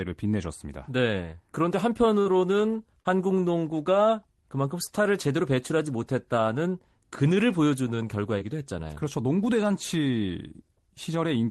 빛내줬습니다. 네. 그런데 한편으로는 한국 농구가 그만큼 스타를 제대로 배출하지 못했다는 그늘을 보여주는 결과이기도 했잖아요. 그렇죠. 농구 대잔치 시절의